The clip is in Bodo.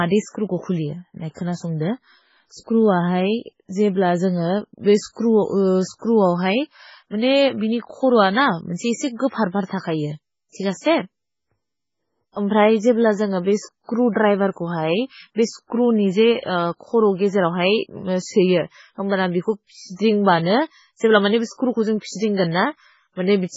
मदे स्च्रेव् को खुलिअ। स्च्रेव है, जे ब्लजन्ग बे स्च्रेव है, मेने बिनि खोरुअ न, मेन्से इसि गु फर्-फर् थकैअ। तिग से? अम् ब्रै, जे ब्लजन्ग बे स्च्रेव्द्रिवेर् को है, बे स्च्रेव् निजे खोरो गेजे रौ है, से इअ। अम् बन बिको पिश्दिन्ग् बन, जे ब्लमने बे स्च्रेव् कुजुन्ग् पिश्दिन्ग् गन, मेने बिछिन्ग्